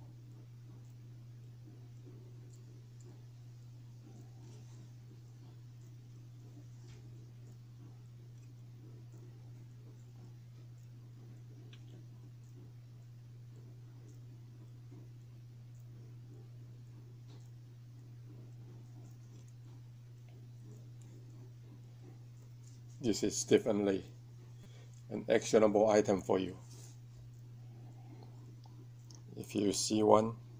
This is definitely an actionable item for you. If you see one